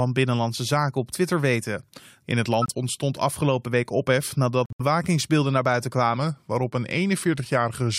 van Binnenlandse Zaken op Twitter weten. In het land ontstond afgelopen week ophef nadat bewakingsbeelden naar buiten kwamen waarop een 41-jarige